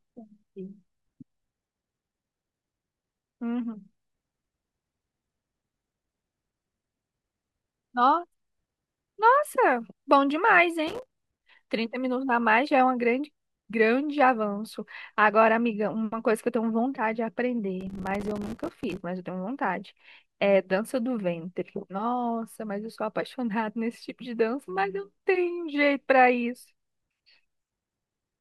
Sim. Uhum. Nó- Nossa, bom demais, hein? 30 minutos a mais já é um grande, grande avanço. Agora, amiga, uma coisa que eu tenho vontade de aprender, mas eu nunca fiz, mas eu tenho vontade, é dança do ventre. Nossa, mas eu sou apaixonada nesse tipo de dança, mas eu não tenho jeito para isso.